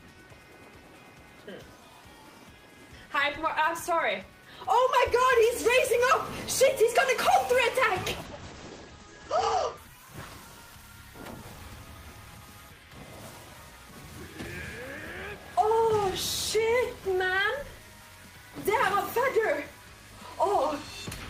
Hmm. Hi, I'm sorry. Oh my god, he's raising up! Shit, he's gonna counter attack! oh shit, man! Damn, a feather! Oh!